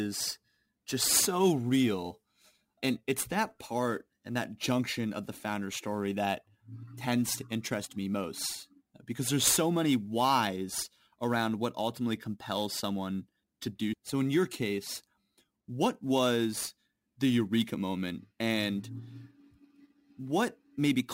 just so real. And it's that part and that junction of the founder story that tends to interest me most because there's so many whys around what ultimately compels someone to do. So in your case, what was the eureka moment and what maybe